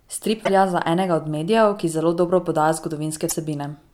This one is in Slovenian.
Strip velja za enega od medijev, ki zelo dobro podaja zgodovinske vsebine.